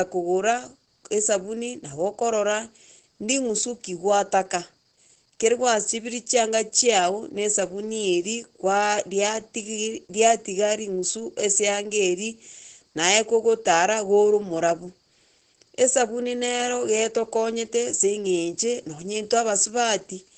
kogora esabuni nabo okorora nding'usu ki gwataka, ekere gwasibirie chianga chiago na esabuni eria kwaaaa riatigi riatiga ring'usu ase eyanga eria, naye kogotara gore omorabu. Esabuni nero getokonyete ase eng'enche nonye intwe abasubati